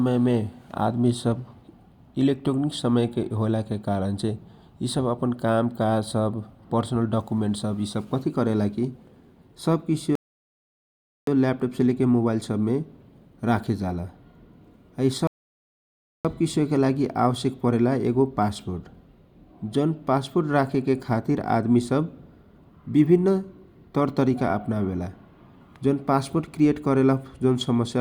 मे आदमी सब इलेक्ट्रेनिकस समय होयला के कारणसे यि सब अपन कामकाज सब पर्सनल डकुमेन्ट सब यि सब क थी करेला की सब किसो ल्यापटप से लेकर मोबाइल मे राखे जाला सब किसो के लागी आवश्यक परेला पासपोट जौन पासपोर्ट राखे के खातिर आदमी सब विभिन तौर तरिका अपनावेला